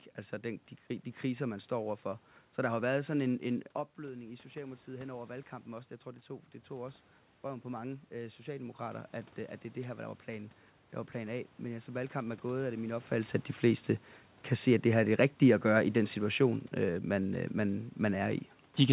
altså den, de, de kriser, man står overfor. Så der har været sådan en, en opblødning i Socialdemokratiet hen over valgkampen også. Jeg tror, det tog, det tog også røven på mange øh, socialdemokrater, at, øh, at det er det her, der var planen der var plan A. Men ja, som valgkampen er gået, er det min opfattelse, at de fleste kan se, at det her er det rigtige at gøre i den situation, øh, man, øh, man, man er i. De kan se